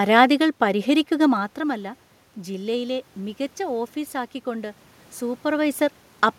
പരാതികൾ പരിഹരിക്കുക മാത്രമല്ല, ജില്ലയിലെ മികച്ച ഓഫീസ് ആക്കിക്കൊണ്ട് സൂപ്പർവൈസർ